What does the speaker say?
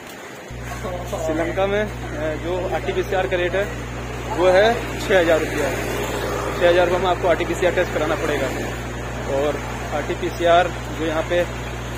श्रीलंका में जो R T का रेट है वो है छः हज़ार रुपया छः हज़ार रुपये में आपको आर टी टेस्ट कराना पड़ेगा और आर टी जो यहाँ पे